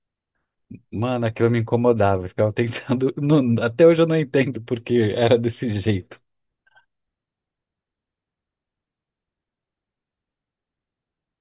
Mano, aquilo me incomodava. Eu ficava tentando. não- até hoje eu não entendo porque era desse jeito.